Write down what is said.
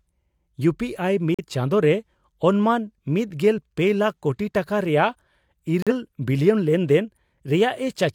! ᱤᱭᱯᱤᱟᱭ ᱢᱤᱫ ᱪᱟᱸᱫᱚ ᱨᱮ ᱚᱱᱢᱟᱱ ᱑᱓ ᱞᱟᱠᱷ ᱠᱳᱴᱤ ᱴᱟᱠᱟ ᱨᱮᱭᱟᱜ ᱘ ᱵᱤᱞᱤᱭᱚᱱ ᱞᱮᱱᱫᱮᱱ ᱨᱮᱭᱟᱜᱼᱮ